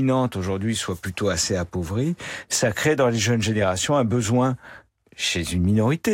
dominante aujourd'hui soit plutôt assez appauvrie, ça crée dans les jeunes générations un besoin chez une minorité,